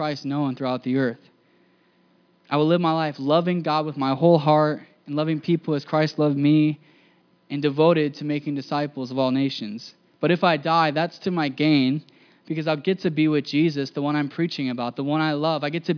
Christ known throughout the earth. I will live my life loving God with my whole heart and loving people as Christ loved me and devoted to making disciples of all nations. But if I die, that's to my gain because I'll get to be with Jesus, the one I'm preaching about, the one I love. I get to